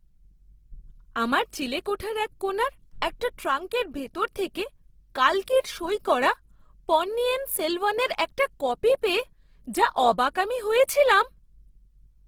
আমার চিলেকোঠার এক কোণার একটা ট্রাঙ্কের ভেতর থেকে কাল্কির সই করা পন্নিয়িন সেলভানের একটা কপি পেয়ে যা অবাক আমি হয়েছিলাম!